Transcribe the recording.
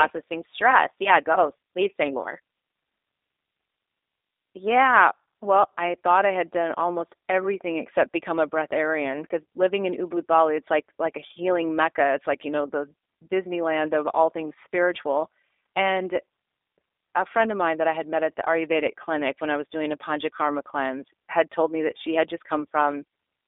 processing stress. Yeah, go. Please say more. Yeah. Well, I thought I had done almost everything except become a breatharian because living in Ubud, Bali, it's like like a healing mecca. It's like you know the Disneyland of all things spiritual, and a friend of mine that I had met at the Ayurvedic clinic when I was doing a Panchakarma cleanse had told me that she had just come from